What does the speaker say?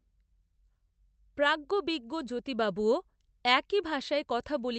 প্রাজ্ঞবিজ্ঞ জ্যোতিবাবুও, একই ভাষায় কথা